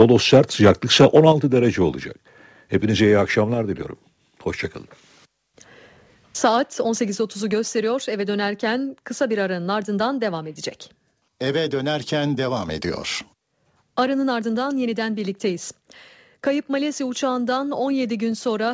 Lodos sert sıcaklık ise 16 derece olacak. Hepinize iyi akşamlar diliyorum. Hoşçakalın. Saat 18.30'u gösteriyor. Eve dönerken kısa bir aranın ardından devam edecek. Eve dönerken devam ediyor. Aranın ardından yeniden birlikteyiz. Kayıp Malezya uçağından 17 gün sonra